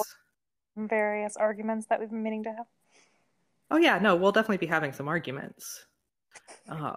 Various arguments that we've been meaning to have. Oh yeah, no, we'll definitely be having some arguments